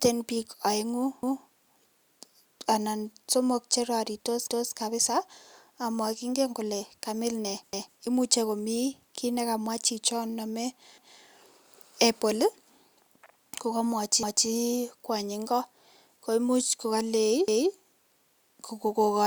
bik oengu anan somok cheroritos kabisa omokinge kole kamil nee imuche komi kii nekamwaa chichon nome apple kokomwoji kwany inko koimuj kokolei kokoji